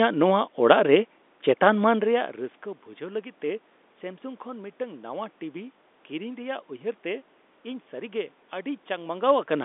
ᱤᱧᱟᱹᱜ ᱱᱟᱣᱟ ᱚᱲᱟᱜ ᱨᱮ ᱪᱮᱛᱟᱱᱼᱢᱟᱹᱱ ᱨᱮᱭᱟᱜ ᱨᱟᱹᱥᱠᱟᱹ ᱵᱷᱩᱡᱟᱹᱣ ᱞᱟᱹᱜᱤᱫ ᱛᱮ ᱥᱮᱹᱢᱥᱩᱝ ᱠᱷᱚᱱ ᱢᱤᱫᱴᱟᱝ ᱱᱟᱣᱟ ᱴᱤ ᱵᱷᱤ ᱠᱤᱨᱤᱧ ᱨᱮᱭᱟᱜ ᱩᱭᱦᱟᱹᱨ ᱛᱮ ᱤᱧ ᱥᱟᱹᱨᱤᱜᱮ ᱟᱹᱰᱤᱧ ᱪᱟᱜᱽᱼᱢᱟᱜᱟᱣ ᱟᱠᱟᱱᱟ